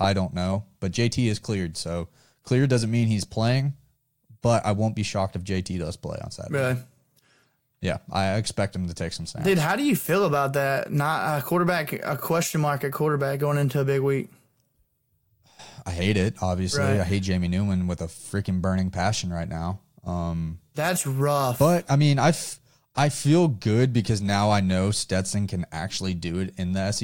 I don't know. But JT is cleared, so cleared doesn't mean he's playing but I won't be shocked if JT does play on Saturday. Really? Yeah, I expect him to take some snaps. Dude, how do you feel about that? Not a quarterback, a question mark at quarterback going into a big week. I hate it. Obviously, right. I hate Jamie Newman with a freaking burning passion right now. Um, That's rough. But I mean, I, f- I feel good because now I know Stetson can actually do it in the